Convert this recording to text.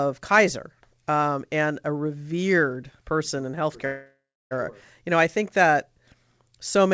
of Kaiser, um, and a revered person in healthcare. Sure. You know, I think that so